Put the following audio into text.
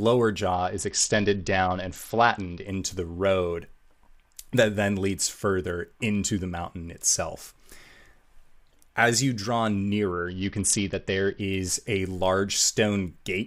lower jaw is extended down and flattened into the road that then leads further into the mountain itself. As you draw nearer, you can see that there is a large stone gate